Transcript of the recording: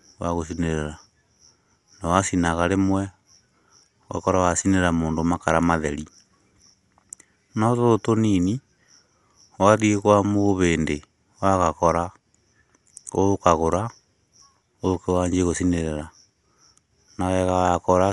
wa gũcinĩrĩra na wacinaga rĩmwe ũgakorwo wacinĩrĩra mũndũ makara matheri, no tũtũ tũnini wathiĩ kwa mũũbĩndĩ ũgagakora, ũgũkagũra ũgoka wanjie gũcinĩrĩra, na wega wako